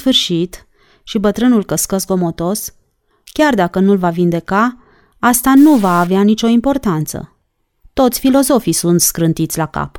sfârșit, și bătrânul căscă zgomotos, chiar dacă nu-l va vindeca, asta nu va avea nicio importanță. Toți filozofii sunt scrântiți la cap.